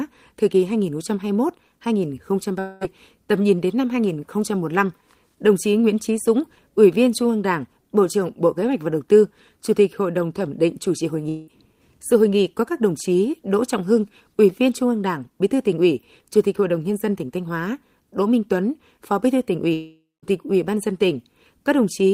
thời kỳ 2021-2030, tầm nhìn đến năm 2045. Đồng chí Nguyễn Chí Dũng, Ủy viên Trung ương Đảng, Bộ trưởng Bộ Kế hoạch và Đầu tư, Chủ tịch Hội đồng thẩm định chủ trì hội nghị. Sự hội nghị có các đồng chí Đỗ Trọng Hưng, Ủy viên Trung ương Đảng, Bí thư tỉnh ủy, Chủ tịch Hội đồng nhân dân tỉnh Thanh Hóa, Đỗ Minh Tuấn, Phó Bí thư tỉnh ủy, tịch Ủy ban dân tỉnh, các đồng chí